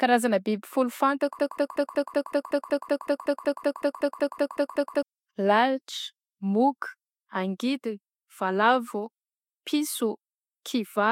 Karazana biby folo fantako lalitra, moka, angidina, valavo piso, kivà,